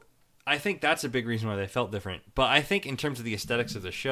I think that's a big reason why they felt different. But I think in terms of the aesthetics of the show,